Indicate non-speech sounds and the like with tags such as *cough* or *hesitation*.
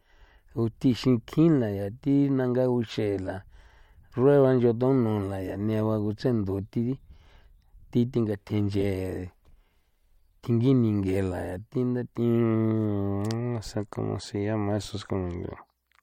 ngu thi xinkjin la yaa thi nanga nguxe'e la xrue ba nchu thunu la nea ngutsendo thi thi thingathje nche thingi ninge la thi ntha thin *hesitation* no se como se llama esos.